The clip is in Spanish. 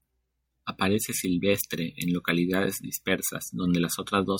Aparece silvestre en localidades dispersas donde las otras dos